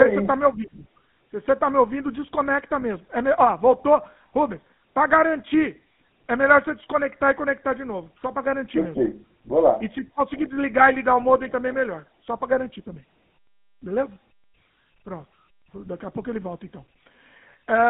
se você está me ouvindo. Se você está me ouvindo, desconecta mesmo. É me... Ó, voltou. Rubens, para garantir, é melhor você desconectar e conectar de novo. Só para garantir Perfeito. mesmo. Vou lá. E se conseguir desligar e ligar o modem também é melhor. Só para garantir também. Beleza? Pronto. Daqui a pouco ele volta, então.